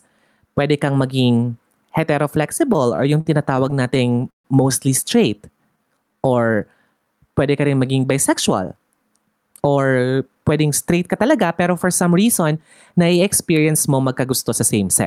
Pwede kang maging hetero-flexible or yung tinatawag nating mostly straight. Or pwede ka rin maging bisexual. Or pwedeng straight ka talaga pero for some reason, nai-experience mo magkagusto sa same